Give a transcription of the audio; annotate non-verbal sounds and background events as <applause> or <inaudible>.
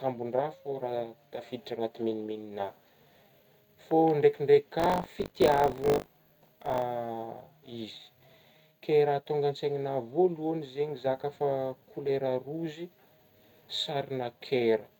atambon-draha fô raha tafiditra agnaty menimeninah ,fô ndraikindraiky ka fitiavagna <hesitation> izy, ke raha tônga an-tsaignanah voalohany zegny za ka fa kolera rouge sarigna coeur a.